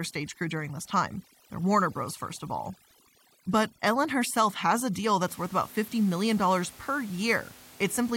stage crew during this time. They're Warner Bros., first of all. But Ellen herself has a deal that's worth about $50 million per year. It simply